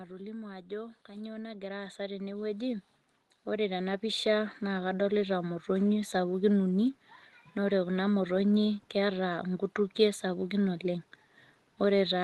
atolimu ajo kanyoo nagiraasa tenewueji. Ore tenapisha naakadolita motonyi sapukin uni. Noore kuna motonyi keeta nkutukie sapukin oleng'. Ore taa